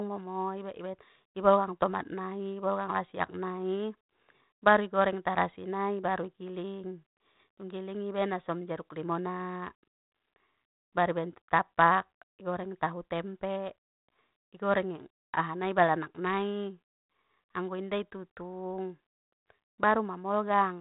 momo, i bolgang tomat nai i bolgang lasiak nai, baru i goreng tarasi nai baru i giling, manggiling i ibaen asom jeruk limauna, baru ibaen tu tapak i goreng tahu tempe, i goreng ahanai balanak nai, anggo inda i tutung, baru mamolgang,